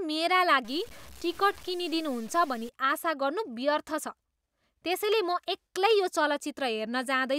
मेरा लागि टिकट किनिदिनुहुन्छ भनी आशा गर्नु व्यर्थ छ, त्यसैले म एक्लै यो चलचित्र हेर्न जाँदैछु।